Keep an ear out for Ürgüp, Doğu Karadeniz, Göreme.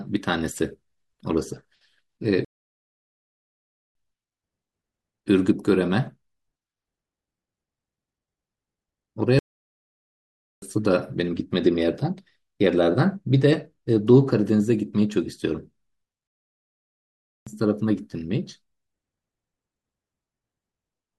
bir tanesi orası. E, Ürgüp Göreme. Oraya Orası da benim gitmediğim yerden, yerlerden. Bir de e, Doğu Karadeniz'e gitmeyi çok istiyorum. Karadeniz tarafına gittin mi hiç?